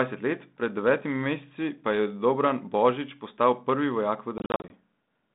dvajset let, pred devetimi meseci pa je Dobran Božič postal prvi vojak v državi.